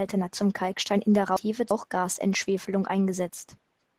Alternative zum Kalkstein in der Rauchgasentschwefelung eingesetzt.